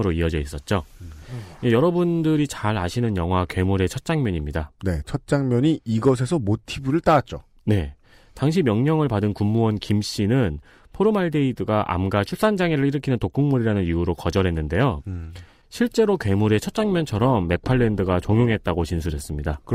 이어져 있었죠. 음. 예, 여러분들이 잘 아시는 영화 괴물의 첫 장면입니다. 네, 첫 장면이 이것에서 모티브를 따왔죠. 네. 당시 명령을 받은 군무원 김 씨는 포르말데이드가 암과 출산장애를 일으키는 독극물이라는 이유로 거절했는데요. 음. 실제로 괴물의 첫 장면처럼 맥팔랜드가 종용했다고 진술했습니다.